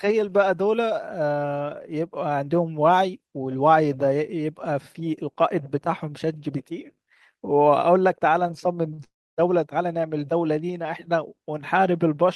تخيل بقى دول آه يبقى عندهم وعي والوعي ده ي- يبقى في القائد بتاعهم شات جي بي تي واقول لك تعالى نصمم دولة تعالى نعمل دولة لينا احنا ونحارب البشر